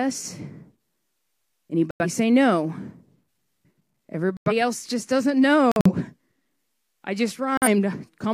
yes? Anybody say no? Everybody else just doesn't know. I just rhymed. Call